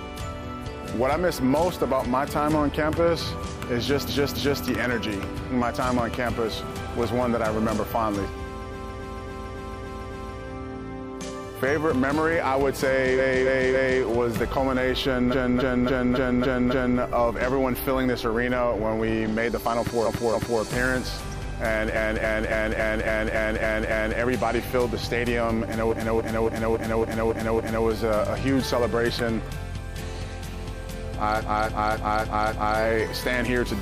What I miss most about my time on campus is just the energy. My time on campus was one that I remember fondly. Favorite memory, I would say, was the culmination of everyone filling this arena when we made the Final Four appearance and everybody filled the stadium and it was a, a huge celebration. I stand here